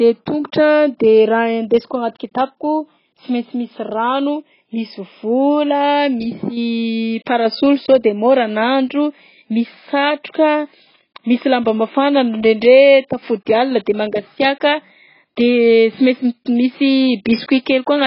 andeha tombotra de raha andesiko agnaty kitapoko: tsy maintsy misy rano, misy vola, misy parasoly sao de môrana andro, misy satroka, misy lamba mafana ndraindray tafody alina de mangasiaka, de sy mainsy m- misy biscuits kely koa